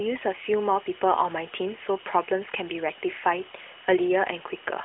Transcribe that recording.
use A few more people on my team so problems can be rectified earlier and quicker